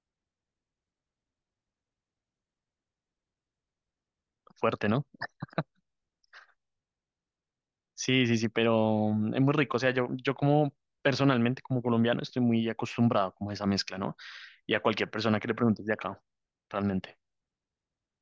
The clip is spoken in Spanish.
fuerte, ¿no? Sí, sí, sí, pero mm, es muy rico. O sea, yo, yo como personalmente, como colombiano, estoy muy acostumbrado como a esa mezcla, ¿no? Y a cualquier persona que le preguntes de acá, realmente.